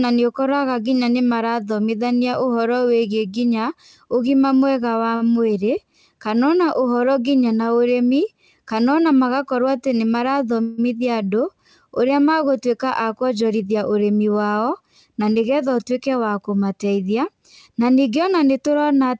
ona nĩ ũkoraga ngina nĩ marathomithania ũhoro wĩgiĩ nginya ũgima mwega wa mwĩrĩ, kana ona ũhoro nginya na ũrĩmi. Kana ona magakorwo atĩ nĩ marathomithia andũ ũrĩa magũtuĩka ma kuonjorothia ũrĩmi wao, na nĩ getha ũtuĩke wa kũmateithia. Na ningĩ ona nĩ tũrona